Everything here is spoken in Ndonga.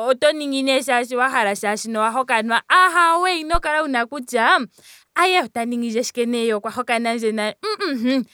oto ningi nee shaashi wa hala molwaashoka owa hokanwa. ahawe ino kala wuna kutya ae ota ningindje shine nee ye oka hokana ndje nale.